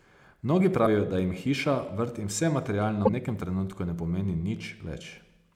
Mnogi pravijo, da jim hiša, vrt in vse materialno nekem trenutku ne pomeni nič več.